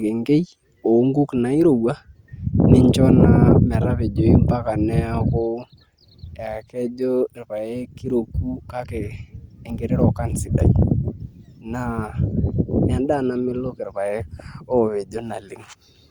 esekengei oonkuk nairwua nincho naa metapejoyu mpaka neeku ekejo irpaek kiroku kake enkiti rokan sidai naa endaa namelok irpaek oopejo naleng.